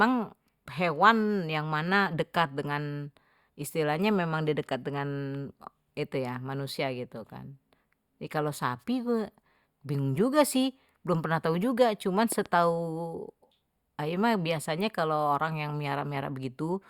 memang hewan, yang mana dekat dengan, istilahnye emang deket dengan manusia gitu kan, tapi kalo sapi gue bingung juga sih, belum pernah tau juga, cuman setahu aye mah biasanye kalo orang yang miara miara begitu